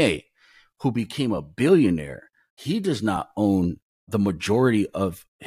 who became a billionaire, he does not own the majority of